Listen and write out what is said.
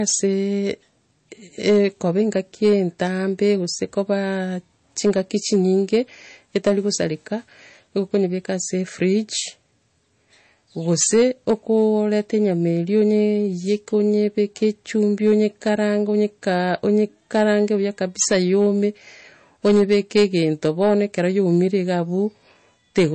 ase e- koba engaki entambe gosa kobaa chingaki chinyinge, etari gosareka, iga okonyebeka ase efridge gose, okooreta enyama eria oyeiyeke onyebeke echumbi, onyekarange, onyekarange buya kabisa yiome, enyebeke egento bono, ekero yiomire iga abwo,